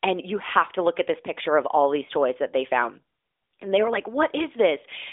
and you have to look at this picture of all these toys that they found. And they were like, What is this?